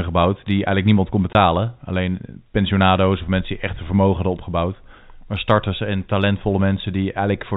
gebouwd... die eigenlijk niemand kon betalen. Alleen pensionado's of mensen die echt een vermogen hadden opgebouwd. Maar starters en talentvolle mensen die eigenlijk voor